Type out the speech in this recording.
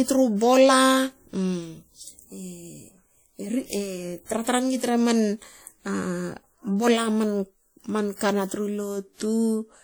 tru lotu. e tra tra ga tru bola. man